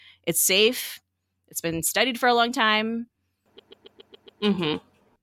It's safe. It's been studied for a long time. Mm-hmm.